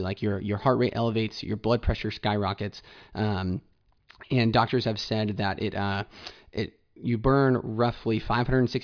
Like your your heart rate elevates, your blood pressure skyrockets, um, and doctors have said that it uh, it you burn roughly 560